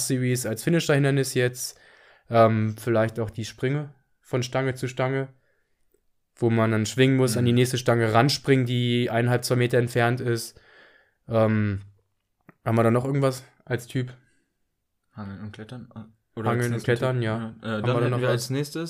als Finisher-Hindernis jetzt. Ähm, vielleicht auch die Sprünge von Stange zu Stange wo man dann schwingen muss, mhm. an die mhm. nächste Stange ranspringen, die eineinhalb, zwei Meter entfernt ist. Ähm, haben wir da noch irgendwas als Typ? Hangeln und Klettern? Ah, oder Hangeln und Klettern, Typ? ja. ja. Äh, dann haben wir, noch wir als nächstes